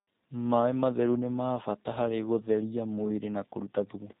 Maaĩ matheru nĩ ma bata harĩ gũtheria mwĩrĩ na kũruta thumu.